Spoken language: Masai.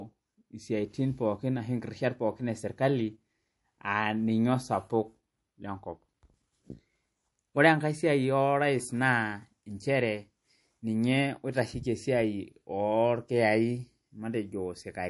osapuk lenkop ore enkae sia orais na ninye oitasheki